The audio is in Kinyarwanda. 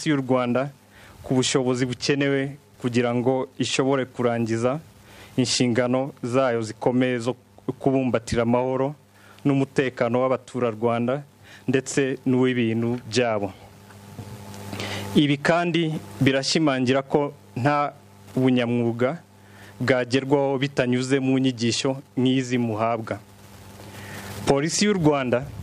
y'u rwanda ku bushobozi bukenewe kugira ngo ishobore kurangiza inshingano zayo zikomeye zo kubumbatira amahoro n'umutekano w'abaturarwanda ndetse n'uw'ibintu byabo ibi kandi birashimangira ko nta bunyamwuga bwagerwaho bitanyuze mu nyigisho nk'izi muhabwa polisi y'u rwanda